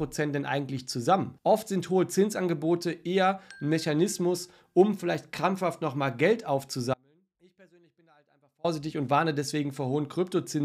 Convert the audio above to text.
Prozent denn eigentlich zusammen? Oft sind hohe Zinsangebote eher ein Mechanismus, um vielleicht krampfhaft nochmal Geld aufzusammeln. vorsichtig und warne deswegen vor hohen Kryptozinsen